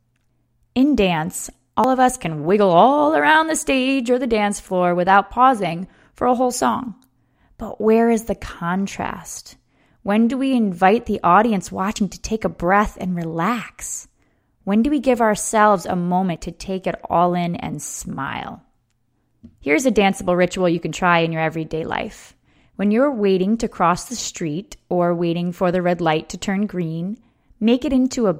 In dance, all of us can wiggle all around the stage or the dance floor without pausing for a whole song. But where is the contrast? When do we invite the audience watching to take a breath and relax? When do we give ourselves a moment to take it all in and smile? Here's a danceable ritual you can try in your everyday life. When you're waiting to cross the street or waiting for the red light to turn green, make it into a